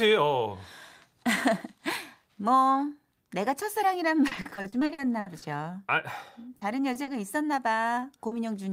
어. 뭐 내가 첫사랑이란 말 거짓말이었나 보죠. 아, 다른 여자가 있었나 봐. 고민형 준